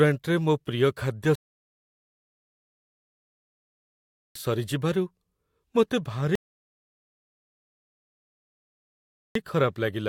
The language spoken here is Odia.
ମୋ ପ୍ରିୟ ଖାଦ୍ୟ ସରିଯିବାରୁ ମୋତେ ଭାରି ଖରାପ ଲାଗିଲା।